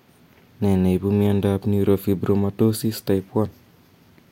Ne ne ipu miando ap neurofibromatosis type 1?